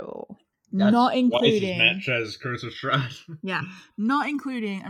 total. That's not including twice as much as Curse of Strahd. yeah, not including.